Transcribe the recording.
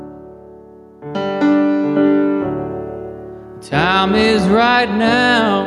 time is right now.